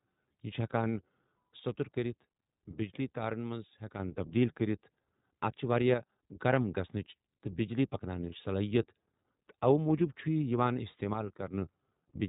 یہِ چھِ ہَؠکان سٔتُر کٔرِتھ، بِجلی تَارَن مَنٛز ہَؠکان تبدیٖل کٔرِتھ، اَتھ چھِ واریاہ گَرَم گژٕھنٔچ تہٕ بِجلی پَکنآونٕچ صلٲحِیَت تہِ اَوٕ موٗجوٗب چھِ یہِ یِوان اِستعمال کرنہٕ